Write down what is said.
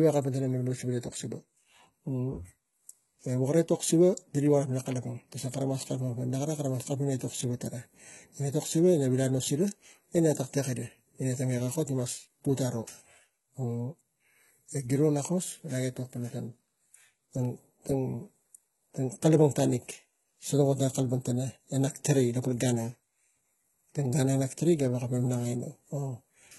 Riga veko kalapang pana kara etok siva e wok etok siva riga veko kalapang kara mas kalapang pana etok siva tara etok siva ina mem sura ina tang etok ang gi mas put aro e giro lakos kak tang kalapang tanik so tang ot na kalapang tana e nak tarai lava tang gan ang nak gaveko malang aino